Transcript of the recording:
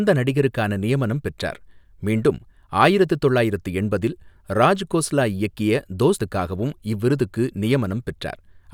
நடிகருக்கான நியமனம் பெற்றார், மீண்டும் ஆயிரத்து தொள்ளாயிரத்து எண்பதில் ராஜ் கோஸ்லா இயக்கிய தோஸ்தானா படத்துக்காகவும் இவ்விருதுக்கு நியமனம் பெற்றார்,